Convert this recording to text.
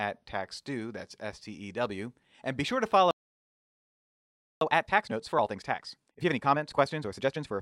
at TaxStew, that's S T E W, and be sure to follow at Tax Notes for all things tax. If you have any comments, questions, or suggestions for a